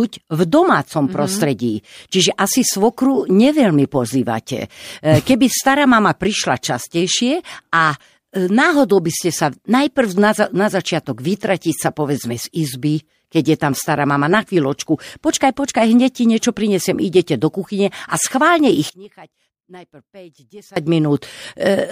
v domácom mm-hmm. prostredí. Čiže asi svokru neveľmi pozývate. E, keby stará mama prišla častejšie a e, náhodou by ste sa najprv na, za- na začiatok vytratiť sa povedzme z izby, keď je tam stará mama na chvíľočku. Počkaj, počkaj, hneď ti niečo prinesiem. Idete do kuchyne a schválne ich nechať najprv 5-10 minút. E,